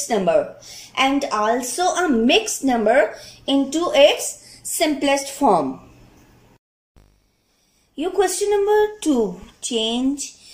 number and also a mixed number into its simplest form. Your question number 2. Change